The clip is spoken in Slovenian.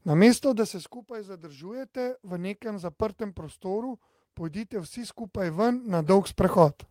Namesto, da se skupaj zadržujete v nekem zaprtem prostoru, pojdite vsi skupaj ven na dolg sprehod.